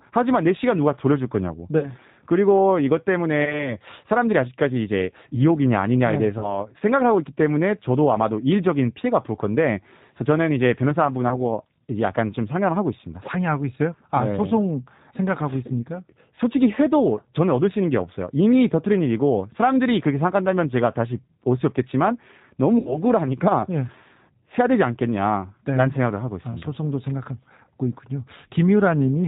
하지만 내 네 시간 누가 돌려줄 거냐고 네. 그리고 이것 때문에 사람들이 아직까지 이제 이혹이냐 아니냐에 대해서 생각을 하고 있기 때문에 저도 아마도 일적인 피해가 볼 건데 저는 이제 변호사분하고 약간 좀 상담하고 있습니다. 상의하고 있어요? 아, 네. 소송 생각하고 있습니까? 솔직히 해도 저는 얻을 수 있는 게 없어요. 이미 더트린 일이고 사람들이 그렇게 생각한다면 제가 다시 올 수 없겠지만 너무 억울하니까 네. 해야 되지 않겠냐라는 네. 생각을 하고 있습니다. 아, 소송도 생각하고 있군요. 김유라 님이